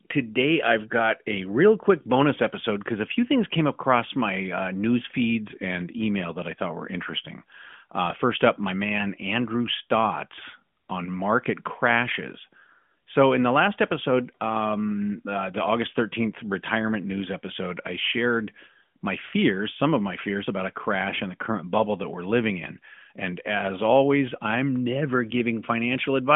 Today I've got a real quick bonus episode because a few things came across my uh, news feeds and email that I thought were interesting. Uh, first up, my man Andrew Stotz on market crashes. So, in the last episode, um, uh, the August 13th retirement news episode, I shared my fears, some of my fears about a crash and the current bubble that we're living in. And as always, I'm never giving financial